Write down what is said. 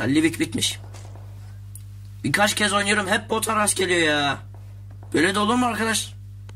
Livik bitmiş. Birkaç kez oynuyorum hep bota rast geliyor ya. Böyle de olur mu arkadaş?